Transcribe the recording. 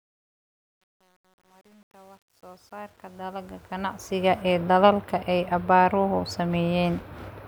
gacan ka geysataa horumarinta wax soo saarka dalagga ganacsiga ee dalalka ay abaaruhu saameeyeen.